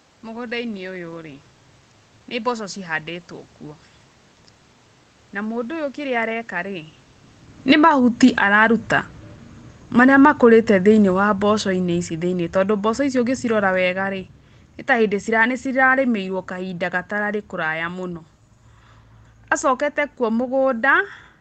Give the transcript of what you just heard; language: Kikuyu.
Mũgũnda-inĩ ũyũ rĩ, nĩ mboco cihandĩtwo kuo, na mũndũ ũyũ kĩrĩa areka rĩ, nĩ mahuti araruta marĩa makũrĩte thĩiniĩ wa mboco-inĩ ici thĩiniĩ tondũ mboco ici ũngĩcirora wega rĩ, nĩ ta hĩndĩ nĩ cirarĩmĩrwo kahinda gatararĩ kũraya mũno. Acokete kuo mũgũnda,